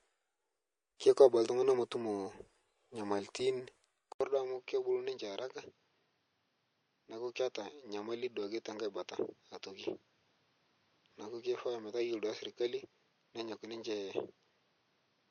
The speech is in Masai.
keikoo abaki ltung'ana meetumo nyamalitin. Kore doo amu keebuluu ninchee araka naaku keeta nyamalii duake te nkaai baata atokii. Naaku keifaa mataa iyeloo duake sirikali neenyook ninchee